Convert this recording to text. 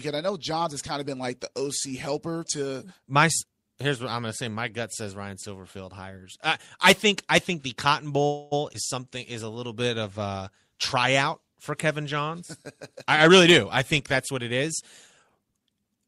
because I know Johns has kind of been like the OC helper to my here's what I'm going to say. My gut says Ryan Silverfield hires. I, I think I think the Cotton Bowl is something is a little bit of a tryout for Kevin Johns. I, I, really do. I think that's what it is.